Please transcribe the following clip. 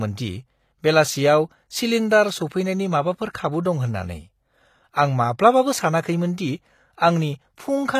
दि बेलासियाव सिलिन्डार सौफैनायनि माबाफोर खाबु दं होन्नानै। आं माब्लाबाबो सानाखैमोन दि आंनि फुं-खाजानि